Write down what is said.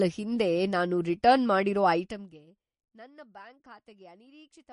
ಹಿಂದೆ ನಾನು ರಿಟರ್ನ್ ಮಾಡಿರೋ ಐಟಂಗೆ ನನ್ ಬ್ಯಾಂಕ್ ಖಾತೆಗೆ ಅನಿರೀಕ್ಷಿತ